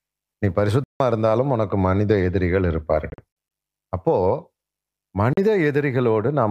நீ பரிசுத்தமாக இருந்தாலும் உனக்கு மனித எதிரிகள் இருப்பார்கள் அப்போது மனித எதிரிகளோடு நாம்